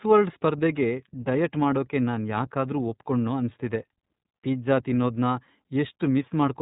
World ಸ್ಪರ್ಧೆಗೆ diet ಮಾಡೋಕೆ ನಾನ್ ಯಾಕಾದ್ರೂ ಒಪ್ಕೊಂಡ್ನೋ ಅನ್ಸ್ತಿದೆ. ಪಿಜ್ಜಾ ತಿನ್ನೋದ್ನ ಎಷ್ಟ್ ಮಿಸ್